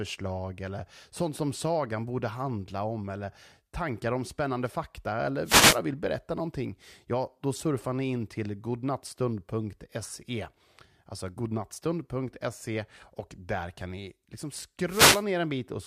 gåtförslag eller sånt som sagan borde handla om eller tankar om spännande fakta eller bara vill berätta någonting, ja, då surfar ni in till godnattstund.se. Alltså godnattstund.se och där kan ni liksom scrolla ner en bit och